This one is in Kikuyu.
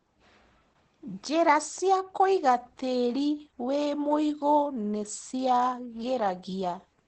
Njĩra cia kũiga tĩri wĩmũigũ nĩciagĩragia